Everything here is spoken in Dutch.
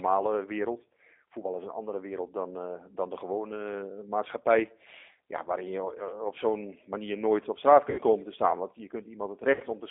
normale wereld. Voetbal is een andere wereld dan, eh, dan de gewone eh, maatschappij. Ja, waarin je eh, op zo'n manier nooit op straat kunt komen te staan. Want je kunt iemand het recht om te